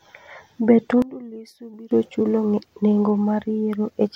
Be Tundu Lissu biro chulo nengo mar yiero e